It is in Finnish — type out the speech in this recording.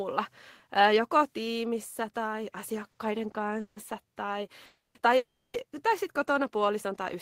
avulla, joko tiimissä tai asiakkaiden kanssa tai, tai, tai sitten kotona puolison tai